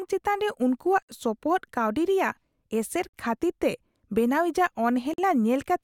ᱪᱮᱛᱟᱱ ᱨᱮ ᱩᱱᱠᱩᱣᱟᱜ ᱥᱚᱯᱚᱦᱚᱫ ᱠᱟᱹᱣᱰᱤ ᱨᱮᱭᱟᱜ ᱮᱥᱮᱨ ᱠᱷᱟᱹᱛᱤᱨ ᱛᱮ ᱵᱮᱱᱟᱣᱤᱡᱟᱜ ᱚᱱᱦᱮᱞᱟ ᱧᱮᱞ ᱠᱟᱛᱮ